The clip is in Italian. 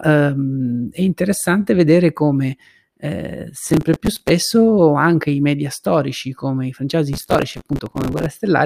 ehm, è interessante vedere come eh, sempre più spesso anche i media storici, come i franchising storici, appunto come Guerra Stellari,